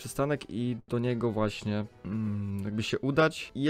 przystanek i do niego właśnie mm, jakby się udać. Jest